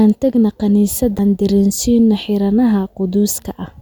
Aan tagno kaniisadda aan daraseno xiranaha quduska ah.